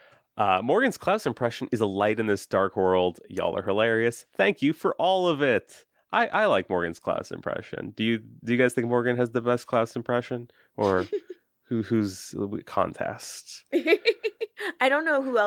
Uh, Morgan's Klaus impression is a light in this dark world. Y'all are hilarious. Thank you for all of it. I, I like Morgan's Klaus impression. Do you do you guys think Morgan has the best Klaus impression or who who's contest. I don't know who